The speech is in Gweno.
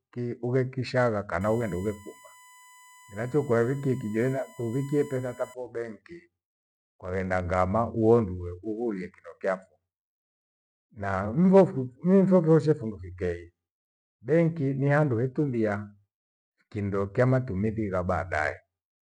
ugheshigha kana ughende ughe kuomba. Miracho kwavikie kijo ena kuwikie petha zapho benki kwaghenda ghama uhombiwe uhurie kindo kyafo. Na mrofiki unofokoshe fundu kikei. Benki ni handu vetumia kindo kya matumithi va baadae